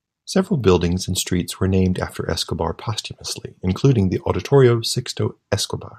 Several buildings and streets were named after Escobar posthumously, including the "Auditorio Sixto Escobar".